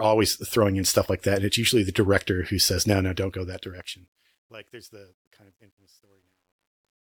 always throwing in stuff like that, and it's usually the director who says, "No, no, don't go that direction." Like, there's the kind of infamous story now about like all